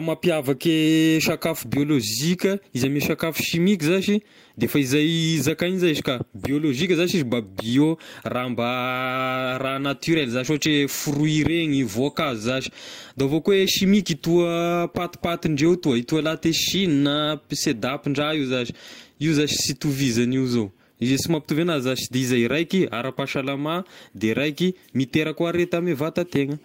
mampiavaky sakafo bîôlozika izy ame sakafo simika zashy de efa izay zakay izay izy ka, biôlozika zashy izy mba biô raha mba raha naturel zashy ohatry hoe fruit regny voankazo zashy, da avao koa e simika toa patipaty ndreo toa, e toa la te Chine ah seedapn-draha io zashy, io zashy sy hitovizagny io zao, izay sy mampitovy anazy zashy de zay raiky ara-pahasalama de raiky miteraky ho arety ho ame vatategna.